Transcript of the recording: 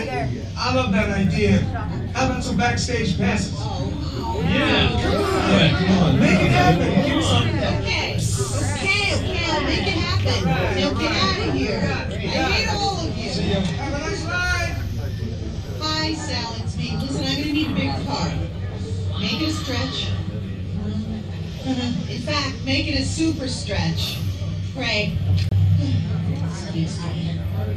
minute. I love that idea. How about some backstage passes? Oh. Yeah. Come on. come on. Make it happen. Okay. Make it happen. Now get out of here. I hate all of you. Have a nice ride. Bye, salad speed. Listen, I'm going to need a bigger car. Make it a stretch. In fact, make it a super stretch. me.